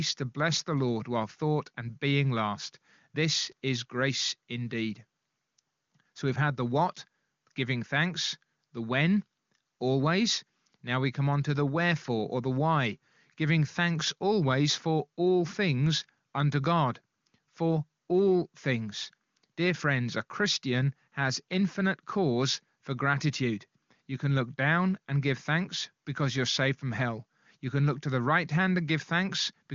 to bless the Lord while thought and being last, this is grace indeed. So we've had the what, giving thanks, the when, always. Now we come on to the wherefore or the why, giving thanks always for all things unto God, for all things. Dear friends, a Christian has infinite cause for gratitude. You can look down and give thanks because you're saved from hell. You can look to the right hand and give thanks,